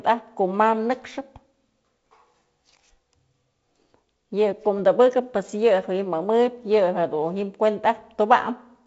ajpë ko'o ma nëkxëp yë kom dubëkëp pues yë je'e jim mëmëbyë yë jedun kuenda'ajpë tubam.